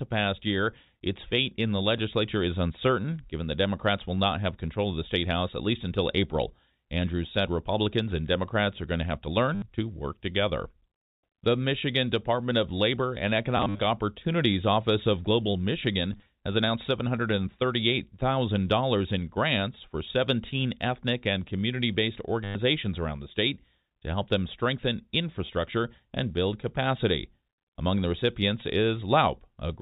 the past year. Its fate in the legislature is uncertain, given the Democrats will not have control of the state house at least until April. Andrews said Republicans and Democrats are going to have to learn to work together. The Michigan Department of Labor and Economic Opportunities Office of Global Michigan has announced $738,000 in grants for 17 ethnic and community based organizations around the state to help them strengthen infrastructure and build capacity. Among the recipients is LAUP, a